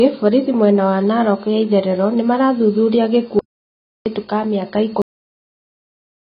borithi mwena wa Naroko ya itherero nĩ marathuthuria gĩkuũ kairĩtu ka mĩaka ikũmina